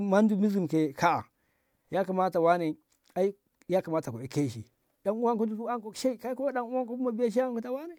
mizin ke kaa'a wane ya kamata ka ai keshi ɗan uwanko giti anko shai